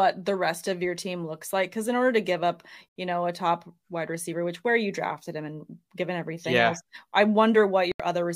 what the rest of your team looks like because in order to give up, you know, a top wide receiver, which where you drafted him and given everything yeah. else, I wonder what your other